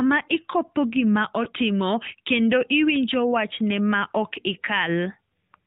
ng'ama ikopo gima otimo kendo iwinjo wachne maok ikal.